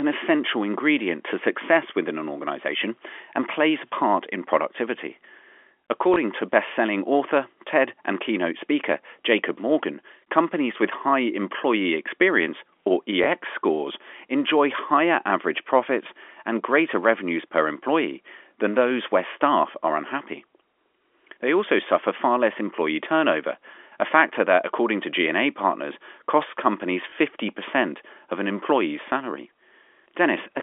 an essential ingredient to success within an organization and plays a part in productivity. According to best selling author, TED, and keynote speaker Jacob Morgan, companies with high employee experience, or EX scores, enjoy higher average profits and greater revenues per employee than those where staff are unhappy. They also suffer far less employee turnover, a factor that, according to G&A partners, costs companies 50% of an employee's salary. Dennis, are